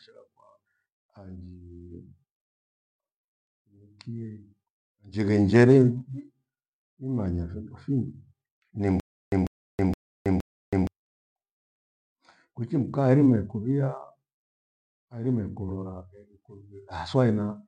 ghakwa hanji, nki njingenjeri i- imanya findo fingi nimka- Kwiichi mka airima ikovia airima ikorora verikurire haswa hena-